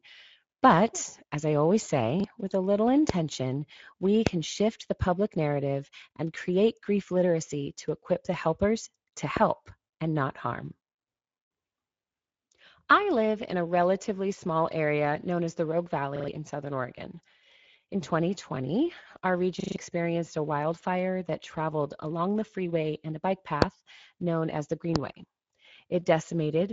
But as I always say, with a little intention, we can shift the public narrative and create grief literacy to equip the helpers to help and not harm. I live in a relatively small area known as the Rogue Valley in Southern Oregon. In 2020, our region experienced a wildfire that traveled along the freeway and a bike path known as the Greenway. It decimated